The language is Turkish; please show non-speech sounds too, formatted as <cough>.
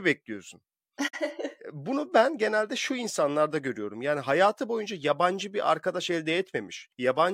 bekliyorsun. E, <laughs> bunu ben genelde şu insanlarda görüyorum. Yani hayatı boyunca yabancı bir arkadaş elde etmemiş, yabancı